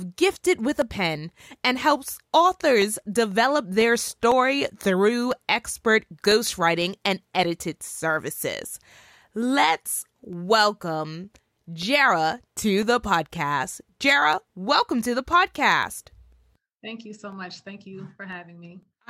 of Gifted with a Pen and helps authors develop their story through expert ghostwriting and edited services. Let's welcome Jara to the podcast. Jara, welcome to the podcast. Thank you so much. Thank you for having me.